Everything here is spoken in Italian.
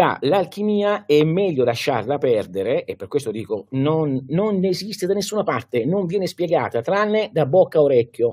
L'alchimia è meglio lasciarla perdere e per questo dico non, non esiste da nessuna parte, non viene spiegata tranne da bocca a orecchio.